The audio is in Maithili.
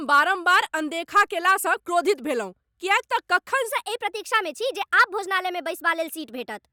बारम्बार अनदेखार केला सँ क्रोधित भेलहुं किये त कखनसँ एहि प्रतीक्षामे छी जे आब भोजनालय मे बैसबालेल सीट भेटत।